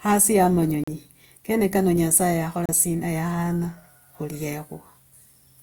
hasi ha manyonyi. Kene kano nyasaye yakhola sina, yahana khuliekho.